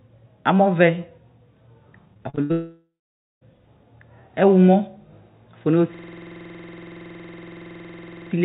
amɔvɛ afɔno ɛwumɔ afɔno sili